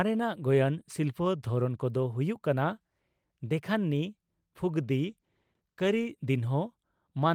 ᱢᱟᱨᱮᱱᱟᱜ ᱜᱳᱭᱟᱱ ᱥᱤᱞᱯᱚ ᱫᱷᱚᱨᱚᱱ ᱠᱚᱫᱚ ᱦᱩᱭᱩᱜ ᱠᱟᱱᱟ ᱫᱮᱠᱷᱟᱱᱱᱤ, ᱯᱷᱩᱜᱽᱫᱤ, ᱠᱚᱨᱤᱫᱤᱱᱦᱳ,